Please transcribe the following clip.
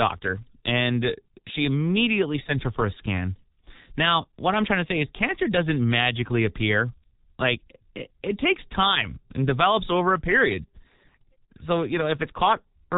doctor, and she immediately sent her for a scan. Now, what I'm trying to say is cancer doesn't magically appear. Like, it, it, takes time and develops over a period. So, you know, if it's caught